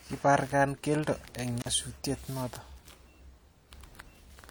kibarkan keldo eng' nyasutie noto